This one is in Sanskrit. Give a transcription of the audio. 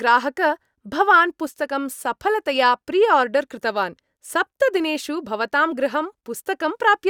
प्रियग्राहक भवान् पुस्तकं सफलतया प्रिआर्डर् कृतवान्, सप्तदिनेषु भवतां गृहं पुस्तकं प्राप्यते।